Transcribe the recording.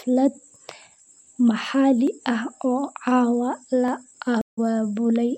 xaflado maxali ah oo caawa la abaabulay